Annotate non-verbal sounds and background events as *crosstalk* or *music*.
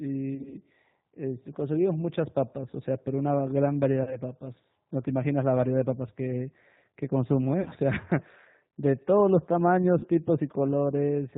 y es- conseguimos muchas papas, o sea, pero una gran variedad papas. No te imaginas la variedad de papas que, que consumo, ¿eh? O sea, *laughs* De todos los tamaños, tipos y colores,